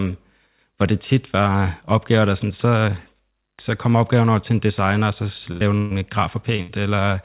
hvor det tit var opgaver, der sådan, så, så kom opgaven over til en designer, og så lave nogle grafer pænt, eller